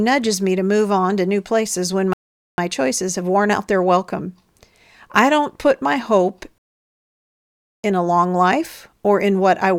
nudges me to move on to new places when my choices have worn out their welcome. I don't put my hope in a long life or in what I